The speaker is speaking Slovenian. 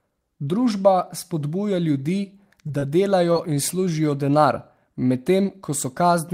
Družba spodbuja ljudi, da delajo in služijo denar, medtem ko so kazni